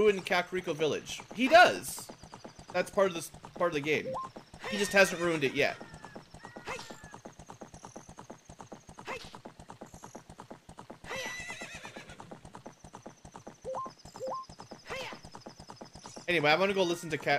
ruin Kakariko Village? He does. That's part of this part of the game. He just hasn't ruined it yet. Anyway, I'm gonna go listen to